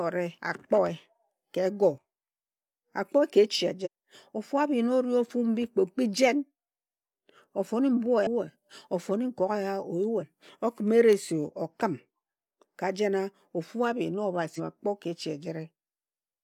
owure akpoe ka ego, akpoe ka echi ejire. Ofu abh na ori ofu mbi kpe o kpi jen, ofone mbue oyue, ofone nkok e ya o, oyue, Okhima e resio okhim, ka jena, ofu abhi na Obhasi nyo akpo ka echi ejire